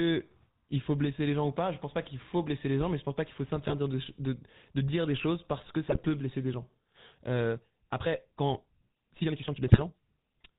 que il faut blesser les gens ou pas Je pense pas qu'il faut blesser les gens, mais je pense pas qu'il faut s'interdire de, dire des choses parce que ça peut blesser des gens. Euh, après, quand. Si jamais tu sens que tu blesses les gens,